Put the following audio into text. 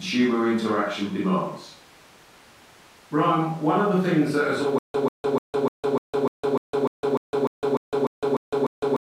consumer interaction demands. Ryan, one of the things that has always